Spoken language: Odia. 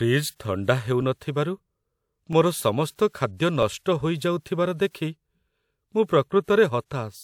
ଫ୍ରିଜ୍‌ ଥଣ୍ଡା ହେଉନଥିବାରୁ ମୋର ସମସ୍ତ ଖାଦ୍ୟ ନଷ୍ଟ ହୋଇଯାଉଥିବାର ଦେଖି ମୁଁ ପ୍ରକୃତରେ ହତାଶ।